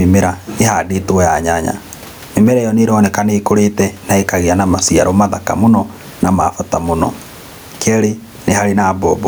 mĩmera ĩhandĩtwo ya nyanya. Mĩmera ĩyo nĩĩroneka nĩkũrĩte na ĩkagĩa na maciaro mathaka mũno na ma bata mũno. Kerĩ nĩharĩ na mbombo,